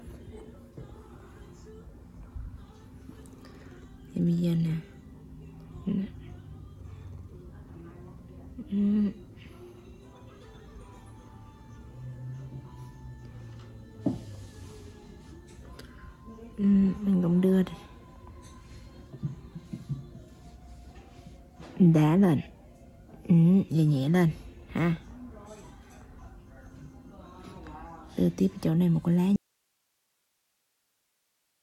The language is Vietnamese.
thì bây giờ nè Ừ, mình cũng đưa đi đá lên ừ, nhẹ nhẹ lên tơ tiếp chỗ này một cái lá